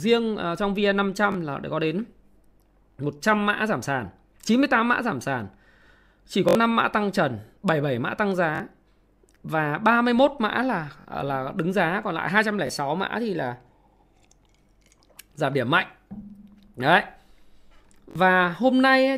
riêng à, trong VN500 là đã có đến 100 mã giảm sàn, 98 mã giảm sàn, chỉ có 5 mã tăng trần, 77 mã tăng giá và 31 mã là à, là đứng giá, còn lại 206 mã thì là giảm điểm mạnh đấy và hôm nay